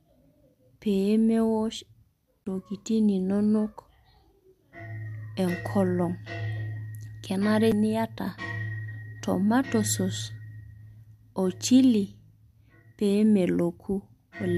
pemeosh ntokitin inonok enkolong. Kenare niata tomato sause ochili pemeloku oleng.